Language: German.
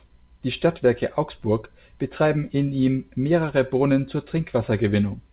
Die Stadtwerke Augsburg betreiben in ihm mehrere Brunnen zur Trinkwassergewinnung.